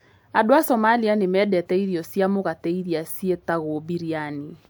Andũ a Somalia nĩ mendete irio cia mũgate iria cietagwo biryani.